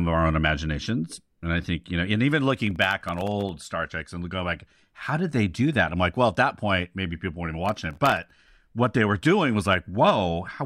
of our own imaginations. And I think, you know, and even looking back on old Star Treks and go like, how did they do that? I'm like, well, at that point, maybe people weren't even watching it, but what they were doing was like, whoa,